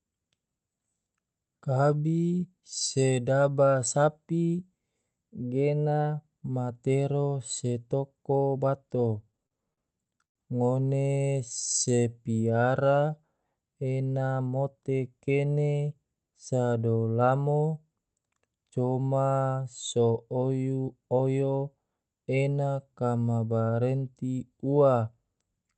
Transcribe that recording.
Kabi sedaba sapi gena matero se toko bato, ngone se piara ena mote kene sado lamo coma so oyu, oyo ena kama barnti ua,